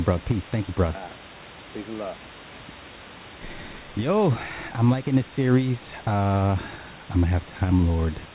bro. Peace. Thank you, bro. Peace and love. Yo, I'm liking this series. Uh, I'm gonna have Time Lord